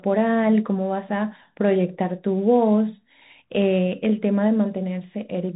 corporal, cómo vas a proyectar tu voz, eh, el tema de mantenerse